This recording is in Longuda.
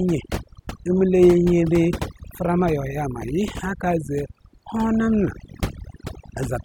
a milleyinyidi frama a yauyama yi haka ze honamna azag